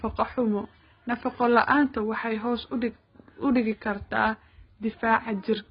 Nafaqo xumo: Nafaqo la'aanta waxay hoos u dhigi kartaa difaaca jirka.